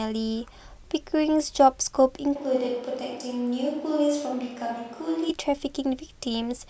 Pickering's job scope included protecting new coolies from becoming coolie trafficking victims